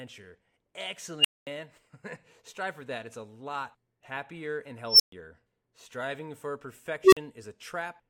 Adventure. Excellent, man. Strive for that. It's a lot happier and healthier. Striving for perfection is a trap.